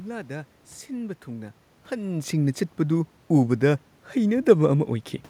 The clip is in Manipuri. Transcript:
ꯒꯝꯂꯥꯗ ꯁꯤꯟꯕ ꯊꯨꯡꯅ ꯍꯟꯁꯤꯡꯅ ꯆꯠꯄꯗꯨ ꯎꯕꯗ ꯍꯩꯅꯗꯕ ꯑꯃ ꯑꯣꯏꯈꯤ ꯫